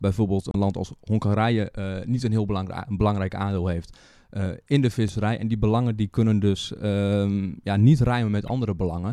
bijvoorbeeld een land als Hongarije niet een heel belangrij een belangrijk aandeel heeft in de visserij. En die belangen die kunnen dus ehm, ja, niet rijmen met andere belangen.